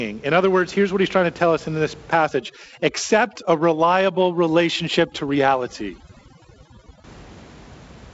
In other words, here's what he's trying to tell us in this passage accept a reliable relationship to reality.